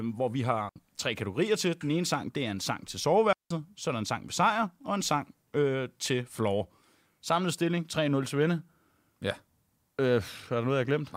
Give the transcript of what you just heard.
hvor vi har tre kategorier til. Den ene sang, det er en sang til soveværelset, så er der en sang med sejr, og en sang øh, til floor. Samlet stilling, 3-0 til vinde. Ja. Øh, er der noget, jeg har glemt?